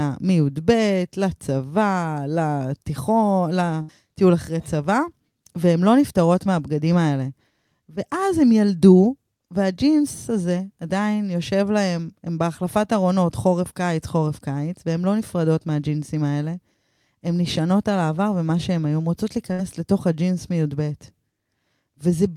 מי"ב לצבא, לתיכון, לטיול אחרי צבא, והן לא נפטרות מהבגדים האלה. ואז הם ילדו, והג'ינס הזה עדיין יושב להם, הם בהחלפת ארונות, חורף-קיץ, חורף-קיץ, והן לא נפרדות מהג'ינסים האלה. הן נשענות על העבר ומה שהן היו, רוצות להיכנס לתוך הג'ינס מי"ב. וזה